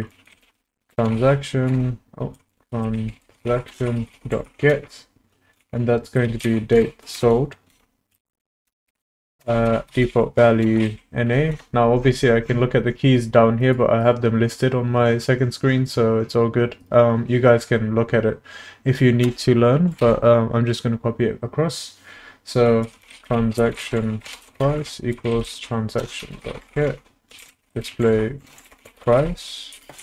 transaction oh transaction dot get and that's going to be date sold uh, value NA. Now obviously I can look at the keys down here but I have them listed on my second screen so it's all good. Um, you guys can look at it if you need to learn but um, I'm just going to copy it across. So transaction price equals transaction dot get display price